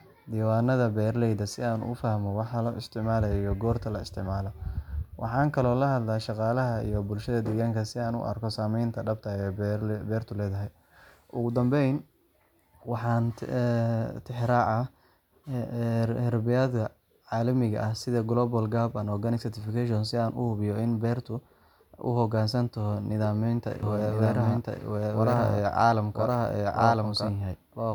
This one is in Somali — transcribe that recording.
diiwaanada beeraleyda si aan u fahmo waxa la isticmaalay iyo goorta la isticmaale. Waxaan kaloo la hadlaa shaqaalaha iyo bulshada deegaanka si aan u arko saameynta dhabta ah ee beertu leedahay. Ugu dambayn, waxaan tixraacaa heerbeegyada caalamiga ah sida Global GAP ama Organic Certification si aan u hubiyo in beertu u hoggaansanto nidaamyada waara ee caalamka la aqoonsan yahay.